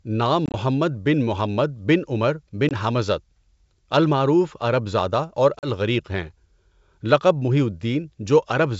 نام محمد بن محمد بن عمر بن حمزة، المعروف عرب زاده اور الغريق ہیں، لقب محی الدین جوعرب